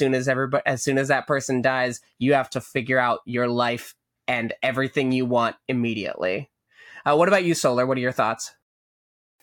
soon as everybody as soon as that person dies you have to figure out your life and everything you want immediately uh, what about you solar what are your thoughts